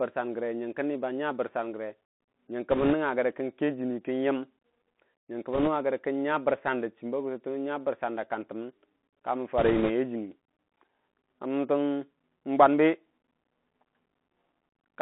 bərsan nyənkə nəə ba nya bərsan gəre nyəng kə bən muga rigərə kən kee jini rəgə kən yəm nyənke bən ningga rəgə kən nya bərsanda chimba gʊsatəmmən kamən farə yəm a yau jini a mətən bwanbə